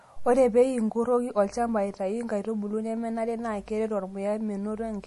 ore pee inkuroki olchamba aitayu inkaitubulu nemenare NAA keret ormuya menoto